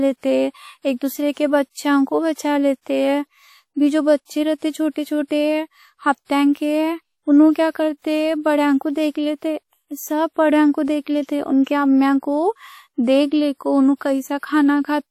لیتے، ایک دوسرے کے بچوں کوں بچا لیتے۔ جو بچے رہتے، چھوٹے چھوٹے ہتیاں کے، انہوں کیا کرتے، بڑے ہاتھی کو دیکھ لیتے۔ سب بڑے ہاتھی کو دیکھ لیتے۔ ان کی امیاں کو دیکھ لے کو، انہوں کیسا کھانا کھاتے،